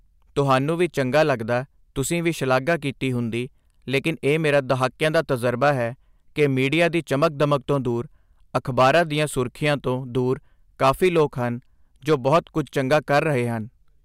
ਤੁਹਾਨੂੰ ਵੀ ਚੰਗਾ ਲੱਗਦਾ, ਤੁਸੀਂ ਵੀ ਸ਼ਲਾਘਾ ਕੀਤੀ ਹੁੰਦੀ, ਲੇਕਿਨ ਇਹ ਮੇਰਾ ਦਹਾਕਿਆਂ ਦਾ ਤਜ਼ਰਬਾ ਹੈ, ਕਿ ਮੀਡੀਆ ਦੀ ਚਮਕ ਦਮਕ ਤੋਂ ਦੂਰ, ਅਖ਼ਬਾਰਾਂ ਦੀਆਂ ਸੁਰਖੀਆਂ ਤੋਂ ਦੂਰ ਕਾਫੀ ਲੋਕ ਹਨ, ਜੋ ਬਹੁਤ ਕੁੱਝ ਚੰਗਾ ਕਰ ਰਹੇ ਹਨ।